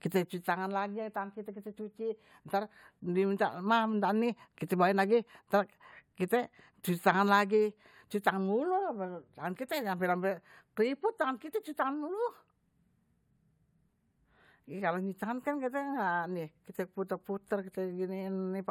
cuci tangan lagi dicuci, ntar die ma minta ni, kkte bawain lagi ntar kite cuci tangan lagi, cuci tangan melulu hamper hampir hamir keriput tangan kite cuci tangan melulu, kalo cuci tangan kan kite ga ni, kite puter puter kite giniin